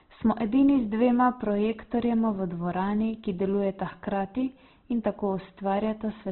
Smo edini z dvema projektorjema v dvorani, ki delujeta hkrati in tako ustvarjata